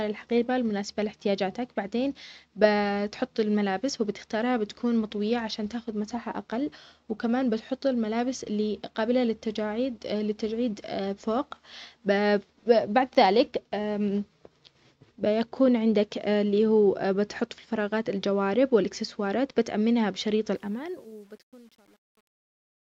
الحقيبة المناسبة لحتياجاتك بعدين بتحط الملابس وبتختارها بتكون مطوية عشان تاخد مساحة أقل وكمان بتحط الملابس إللي قابلة للتجعيد فوق، بعد ذلك بيكون عندك إللي هو بتحط في الفراغات الجوارب والإكسسوارات بتأمنها بشريط الأمان وبتكون إن شاء الله حقيبتك جاهزة.